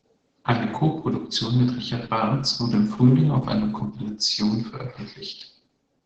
Eine Coproduktion mit Richard Bartz wurde im Frühling auf einer Compilation veröffentlicht.